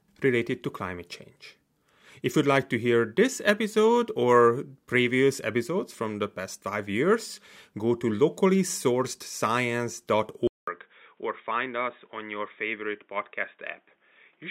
related to climate change. If you'd like to hear this episode or previous episodes from the past five years, go to locallysourcedscience.org or find us on your favorite podcast app. You